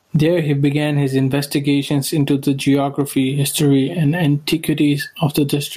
There he began his investigations into the geography, history and antiquities of the district.